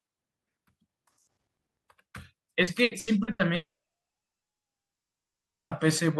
Es que siempre también PC